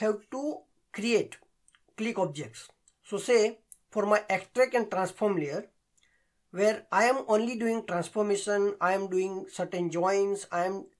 have to create Qlik objects. So say for my extract and transform layer where I am only doing transformation, I am doing certain joins, I am